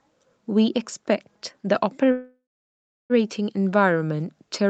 we expect the operating environment to